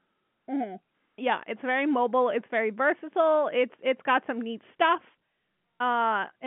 Mm-hmm. Yeah, it's very mobile. It's very versatile. It's it's got some neat stuff, uh,